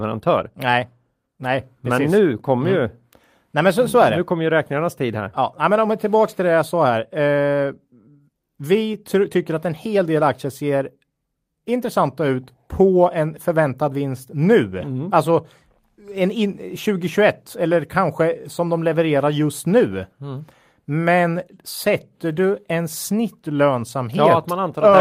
leverantör. Nej, nej. Precis. Men nu kommer mm. ju. Nej, men så, så är det. Nu kommer ju räkningarnas tid här. Ja, men om vi tillbaks till det jag sa här. Eh, vi tycker att en hel del aktier ser intressanta ut på en förväntad vinst nu. Mm. Alltså en in, 2021 eller kanske som de levererar just nu. Mm. Men sätter du en snittlönsamhet. Ja, att man antar